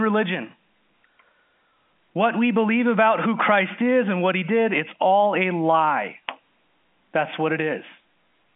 religion. What we believe about who Christ is and what he did, it's all a lie. That's what it is.